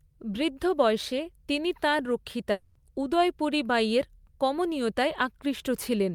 বৃদ্ধ বয়সে তিনি তাঁর রক্ষিতা উদয়পুরী বাঈয়ের কমনীয়তায় আকৃষ্ট ছিলেন।